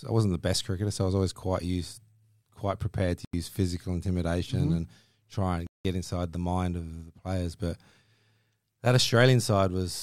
I wasn't the best cricketer, so I was always quite used, quite prepared to use physical intimidation mm-hmm. and try and get inside the mind of the players. But that Australian side was